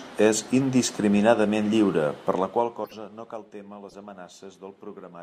és indiscriminadament lliure, per la qual cosa no cal témer les amenaces del Programari